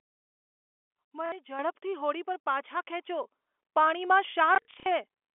મને ઝડપથી હોડી પર પાછા ખેંચો, પાણીમાં શાર્ક છે.